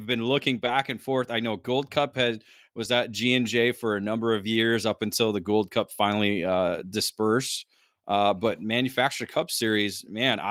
been looking back and forth. I know Gold Cup had was at G and J for a number of years up until the Gold Cup finally uh, dispersed. Uh, but Manufacturer Cup Series, man,